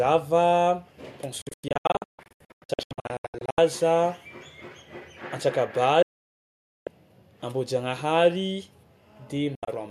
Mazava, Pont Sofia, Tsatramalaza Antsakabary, Ambohijagnahary de Maroamalono.